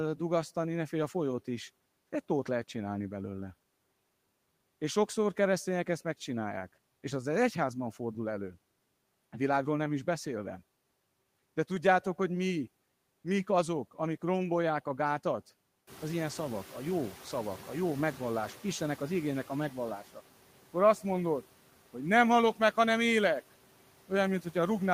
dugasztani, ne félj a folyót is. Egy tót lehet csinálni belőle. És sokszor keresztények ezt megcsinálják. És az egyházban fordul elő. A világról nem is beszélve. De tudjátok, hogy mi, mik azok, amik rombolják a gátat? Az ilyen szavak, a jó szavak, a jó megvallások, Istennek az igének a megvallása. Akkor azt mondod, hogy nem halok meg, hanem élek. Olyan, mint rugnál